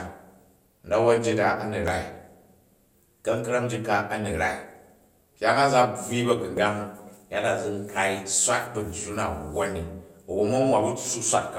na̱wor njit a a̱ni rai ka̱nkrang njit ka a̱ni rai. Kyang za bvwui ba̱gu̱ngang ni yada zi kai swat bajju na wwon ni, wwon u mu nwna bu tssup swat